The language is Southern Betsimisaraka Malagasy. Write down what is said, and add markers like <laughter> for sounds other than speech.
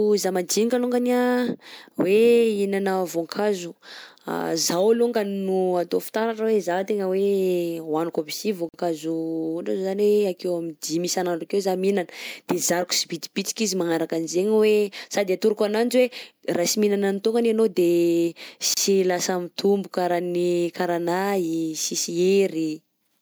zàmadinika alongany anh hoe hihinagna voankazo, <hesitation> izaho alongany no atao fitaratra hoe izaho tegna hoe hohaniko aby si voankazo ohatra zao zany hoe akeo am'dimy isan'andro akeo za mihinana de zariko sibitibitika izy magnaraka an'zaigny hoe sady atoroko ananjy hoe raha sy mihinana an'itony anie anao de sy lasa mitombo karaha ny karaha anay, sisy hery.